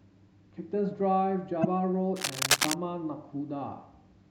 Cactus Drive Java Road and Taman Nakhoda